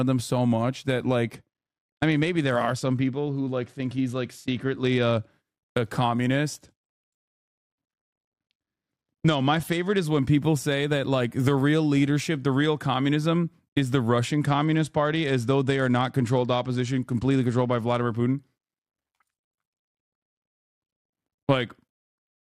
of them so much that like, I mean, maybe there are some people who like think he's like secretly a a communist. No, my favorite is when people say that like the real leadership, the real communism is the Russian Communist Party, as though they are not controlled opposition, completely controlled by Vladimir Putin. Like,